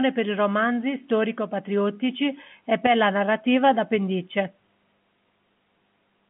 per i romanzi storico-patriottici e per la narrativa d'appendice.